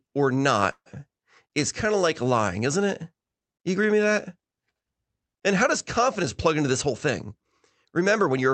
or not is kind of like lying, isn't it? You agree with that? And how does confidence plug into this whole thing? Remember, when you're